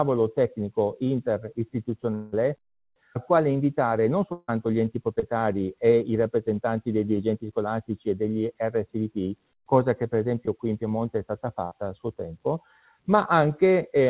tavolo tecnico interistituzionale al quale invitare non soltanto gli enti proprietari e i rappresentanti dei dirigenti scolastici e degli RSVP, cosa che per esempio qui in Piemonte è stata fatta a suo tempo, ma anche